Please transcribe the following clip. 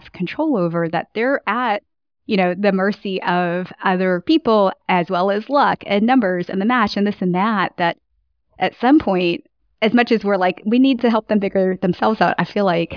control over that they're at you know, the mercy of other people as well as luck and numbers and the match and this and that, that at some point, as much as we're like, we need to help them figure themselves out, I feel like